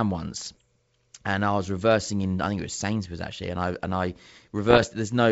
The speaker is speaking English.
once, and I was reversing in I think it was Sainsbury's actually, and I and I reversed. There's